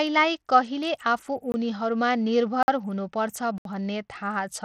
कहिले आफू उनीहरूमा निर्भर हुनुपर्छ भन्ने थाहा